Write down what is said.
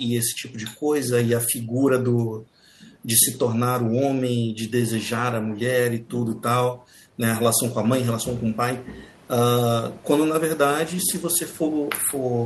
e esse tipo de coisa, e a figura do, de se tornar o homem, de desejar a mulher e tudo e tal, né? A relação com a mãe, a relação com o pai. Uh, quando, na verdade, se você for, for